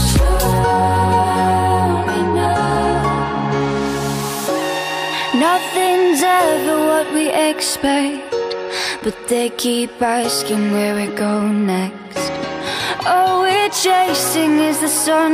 what we expect But they keep asking where we go next All we're chasing is the